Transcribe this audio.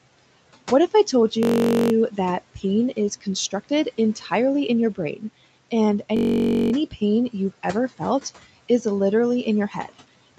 What if I told you that pain is constructed entirely in your brain, and any pain you've ever felt is literally in your head?